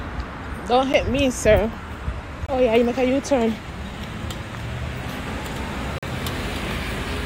Don't hit me, sir. Oh yeah, you make a U-turn.